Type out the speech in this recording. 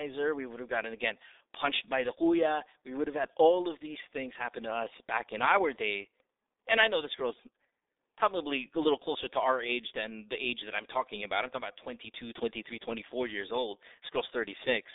We would have gotten again punched by the kuya. We would have had all of these things happen to us back in our day. And I know this girl's probably a little closer to our age than the age that I'm talking about. I'm talking about 22, 23, 24 years old. This girl's 36.